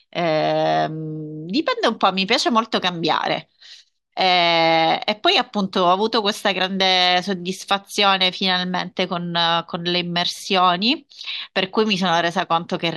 ehm, dipende un po', mi piace molto cambiare. Eh, e poi appunto ho avuto questa grande soddisfazione finalmente con, eh, con le immersioni, per cui mi sono resa conto che in